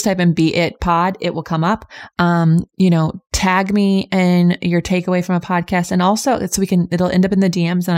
type in Be It Pod, it will come up. Um, you know, tag me in your takeaway from a podcast, and also so we can it'll end up in the DMs, and